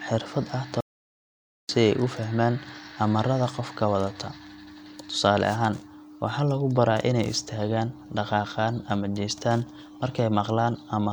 xirfad ah si ay u fahmaan amarrada qofka wadata. Tusaale ahaan, waxaa lagu baraa inay istaagaan, dhaqaaqaan, ama jeestaan markay maqlaan